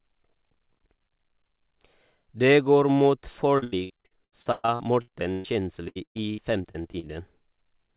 - Det går mot forlik, sa Morten Kjensli i 15-tiden.